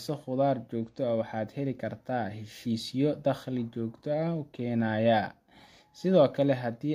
khudaar joogto ah, waxaad heli kartaa heshiisyo dakhli joogto ah kuu keenaya. Sidoo kale, haddii